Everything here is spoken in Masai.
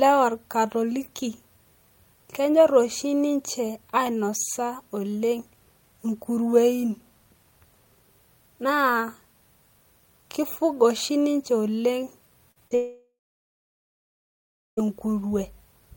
loo ilkatoliki kenyor oshi niche ainosa inkurwein naa kifugha oshi niche enkurwe